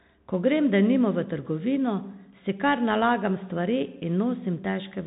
Ko grem denimo v trgovino, si kar nalagam stvari in nosim težke